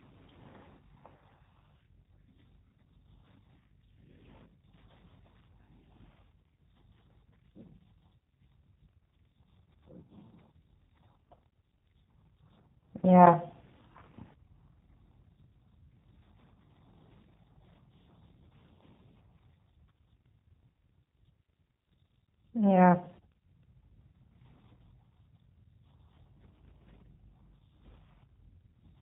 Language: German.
ja. Ja,